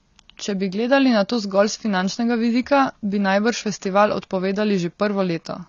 Če bi gledali na to zgolj s finančnega vidika, bi najbrž festival odpovedali že prvo leto.